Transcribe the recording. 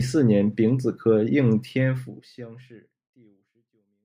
四年丙子科应天府乡试第五十九名